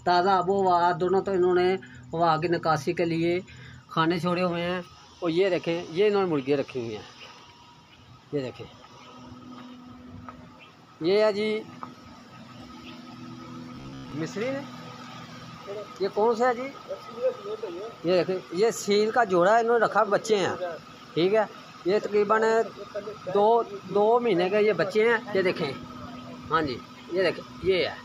ताज़ा आबो हवा दोनों तो इन्होंने हवा की निकासी के लिए खाने छोड़े हुए हैं और ये देखें ये इन्होंने मुर्गियाँ रखी हुई हैं ये देखें ये है जी मिश्री ये कौन सा है जी ये देखिए ये सील का जोड़ा इन्होंने रखा बच्चे हैं ठीक है ये तकरीबन दो दो महीने के ये बच्चे हैं ये देखें हाँ जी ये देखें ये है